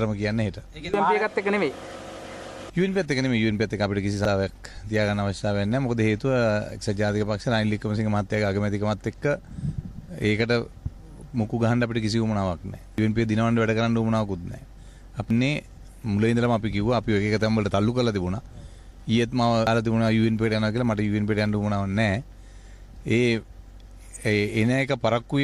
කියන්නේ හෙට. ඒකත් එක නෙමෙයි. යුන් පැත්තක නෙමෙයි යුන් පැත්තක අපිට කිසි සම්බන්ධතාවයක් තියාගන්න අවශ්‍යතාවයක් නැහැ. මොකද හේතුව එක්සත් ජාතික පක්ෂ රනිල් වික්‍රමසිංහ මහත්තයාගේ අගමැතිකමත් එක්ක ඒකට මුකු ගහන්න අපිට කිසි උමනාවක් නැහැ. UNP දිනවන්න වැඩ කරන්න උමනාවකුත් නැහැ. අපි ඉන්නේ මුලින් ඉඳලම අපි කිව්වා අපි ඔය එක තැන් වලට තල්ලු කරලා තිබුණා. ඊයේත් මම දාලා තිබුණා UNP-ට යනවා කියලා මට UNP-ට යන්න උමනාවක් නැහැ. ඒ එන එක පරක්කු